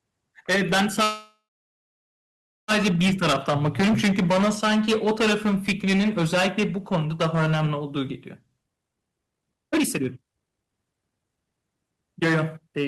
Evet ben sadece bir taraftan bakıyorum çünkü bana sanki o tarafın fikrinin özellikle bu konuda daha önemli olduğu geliyor. Öyle hissediyorum. Yo yo